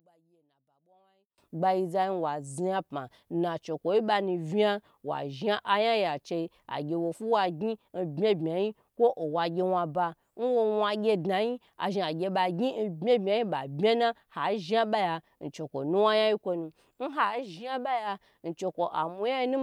gbagyi ye naba bwa wayi gbagza zhi wa zhapma na chokwo yi wa zha ayan ya vna agye wo fuwa gyn kwo owa gyewaba nwo wagydna yi azhi agye ba gyi ba bya na nha zha baya ncho kwo nuwa yan yi kwonu nha zhaba ya nchokwo amuyayi mi